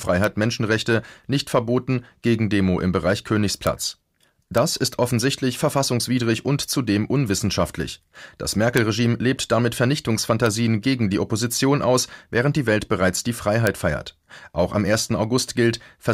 Freiheit, Menschenrechte, nicht verboten, Gegendemo im Bereich Königsplatz. Das ist offensichtlich verfassungswidrig und zudem unwissenschaftlich. Das Merkel-Regime lebt damit Vernichtungsfantasien gegen die Opposition aus, während die Welt bereits die Freiheit feiert. Auch am 1. August gilt,